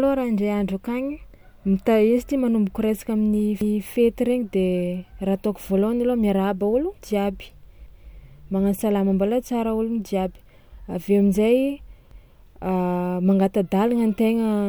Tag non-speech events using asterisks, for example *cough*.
alôha raha ndray andro akagny mita- ino izy ty manomboko resaka amin'ny fety regny de raha ataoko voalôhany alôha miarahaba ôlogno jiaby, magnano salama mbôla tsara ôlogno jiaby, avy eo amin-jay *hesitation* mangata-dàlagna an-tegna